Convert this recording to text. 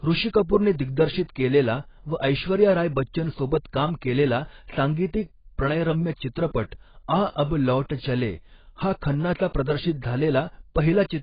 ऋषी कपूरने दिग्दर्शित केलेला व ऐश्वर्या राय बच्चनसोबत काम केलेला सांगीतिक प्रणयरम्य चित्रपट आ अब लौट चलें हा खन्नाचा प्रदर्शित झालेला पहिला